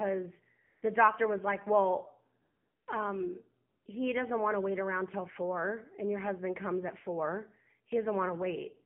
because the doctor was like well um, he doesn't want to wait around till four and your husband comes at four he doesn't want to wait